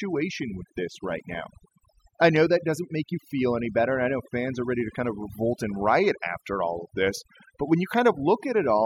situation with this right now. I know that doesn't make you feel any better, and I know fans are ready to kind of revolt and riot after all of this. But when you kind of look at it